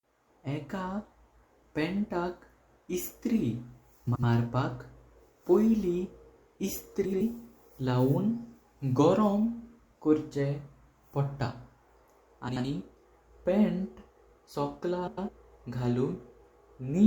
एका पांताक इस्त्री मारपाक पोइली इस्त्री लाऊन गोरम कोरचे पडता। आणि पांत सोकळा घालून